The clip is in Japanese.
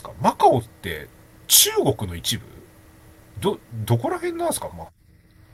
かマカオって中国の一部ど、どこら辺なんですかマ